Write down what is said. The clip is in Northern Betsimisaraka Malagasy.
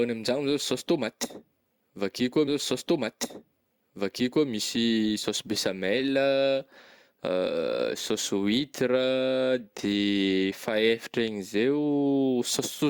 amin'injao zao saosy tômaty avy akeo koa misy saosy bechamel ah, saosy hoitra de fa efatra ign'io zay oh saosy